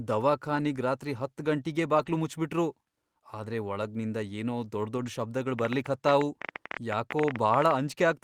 ದವಾಖಾನಿಗ್ ರಾತ್ರಿ ಹತ್ತ್ ಗಂಟಿಗೇ ಬಾಕ್ಲು ಮುಚ್ಬಿಟ್ರು. ಆದ್ರೆ ಒಳಗ್ನಿಂದ ಏನೋ ದೊಡ್ದೊಡ್ ಶಬ್ದಗಳ್ ಬರ್ಲಿಕ್ ಹತ್ತಾವು. ಯಾಕೋ ಭಾಳ ಅಂಜ್ಕೆ